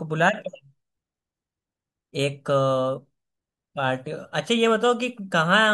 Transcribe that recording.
बुला के एक पार्टी अच्छा ये बताओ कि कहाँ